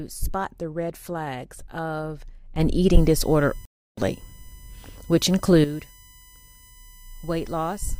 spot the red flags of an eating disorder early which include weight loss,